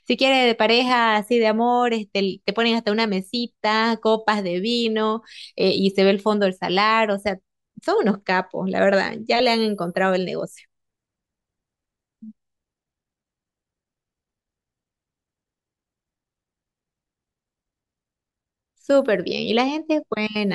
Si quieres de pareja, así de amor, este, te ponen hasta una mesita, copas de vino, eh, y se ve el fondo del salar, o sea, son unos capos, la verdad, ya le han encontrado el negocio. Súper bien, y la gente es buena,